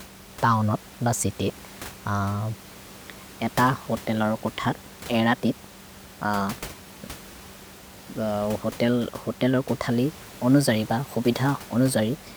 तओनोद् ब सिति। एत होतेलोर् कोथर् एरतित्, होतेलोर् कोथलि अनुजरि ब होबिध अनुजरि